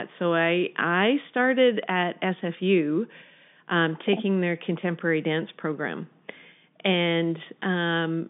So I I started at SFU, um, taking their contemporary dance program, and um,